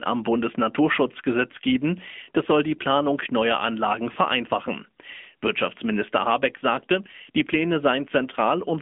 am Bundesnaturschutzgesetz geben. Das soll die Planung neuer Anlagen vereinfachen. Wirtschaftsminister Habeck sagte, die Pläne seien zentral, um